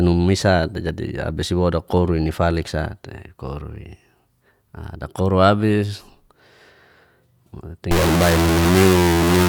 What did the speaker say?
nitinumisa'te jadi abis'i wadokori nifalik sa te kor'i. Dakoro abis tinggal bainu muniu, niu